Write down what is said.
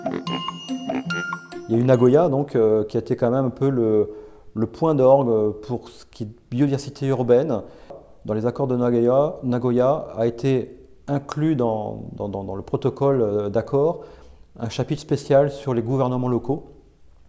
Il y a eu Nagoya, donc, euh, a été quand même un peu le, le point d'orgue pour ce qui est biodiversité urbaine. Dans les accords de Nagoya, Nagoya a été inclus dans, dans, dans le protocole euh, d'accord un chapitre spécial sur les gouvernements locaux.